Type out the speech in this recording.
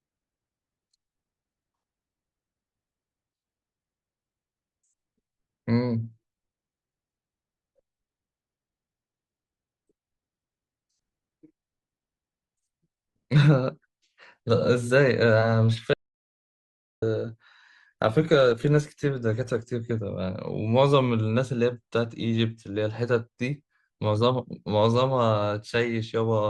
مم. لا ازاي انا مش فاهم على فكرة في ناس كتير دكاترة كتير كده ومعظم الناس اللي هي بتاعت ايجيبت اللي هي الحتت دي معظم معظمها تشيش يابا